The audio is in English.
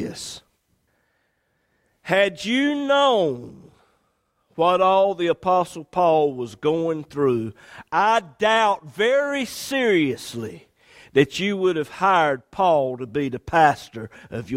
this. Had you known what all the Apostle Paul was going through, I doubt very seriously that you would have hired Paul to be the pastor of